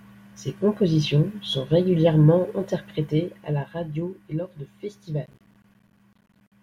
Ses compositions sont régulièrement interprétées à la radio et lors de festivals.